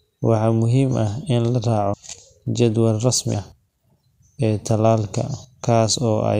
Waxaa muhiim ah in la raaco jadwalka rasmiga ah ee tallalka, kaas oo ay